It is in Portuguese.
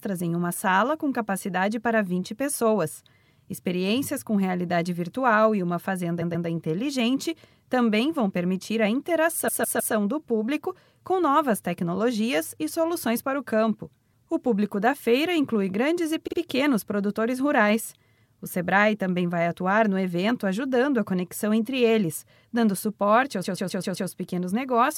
em uma sala com capacidade para 20 pessoas. Experiências com realidade virtual e uma fazenda inteligente também vão permitir a interação do público com novas tecnologias e soluções para o campo. O público da feira inclui grandes e pequenos produtores rurais. O Sebrae também vai atuar no evento ajudando a conexão entre eles, dando suporte aos pequenos negócios